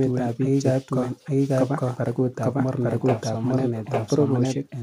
emetab bik che tuen, ak kiaib koba barakutab mornetab somanet en